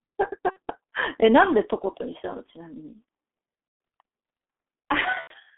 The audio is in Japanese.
え、なんでトコトにしたのちなみに。